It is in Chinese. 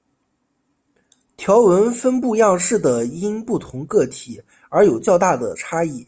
条纹分布样式的因不同个体而有较大的差异